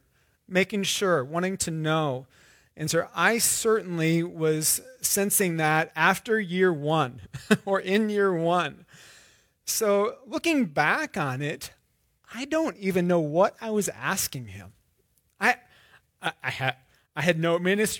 making sure, wanting to know. And so I certainly was sensing that after year one or in year one. So looking back on it, I don't even know what I was asking him. I, I, I had, I had no ministry